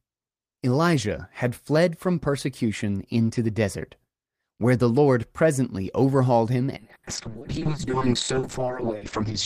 Elijah had fled from persecution into the desert, where the Lord presently overhauled him and asked what he was doing so far away from his